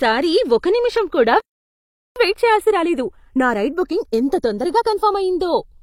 సారి ఒక నిముషం కూడా వెయిట్ చెయ్యాల్సి రాలేదు. నా రైడ్ బుకింగ్ ఎంత తొందరగా కన్ఫర్మ్ అయిందో!